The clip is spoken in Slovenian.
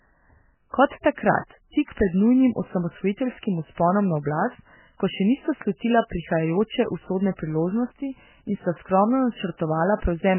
Kot takrat, tik pred njunim osamosvojiteljskim vzponom na oblast, ko še nista slutila prihajajoče usodne priložnosti in sta skromno načrtovala prevzem